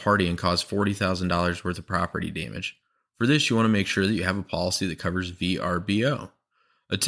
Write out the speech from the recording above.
party and cause $40,000 worth of property damage? For this, you want to make sure that you have a policy that covers VRBO. A